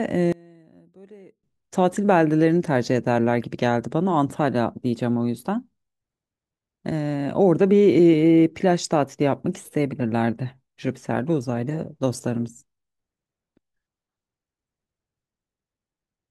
eee, böyle tatil beldelerini tercih ederler gibi geldi bana. Antalya diyeceğim o yüzden. Eee, orada bir eee, plaj tatili yapmak isteyebilirlerdi. Jüpiter'de uzaylı dostlarımız.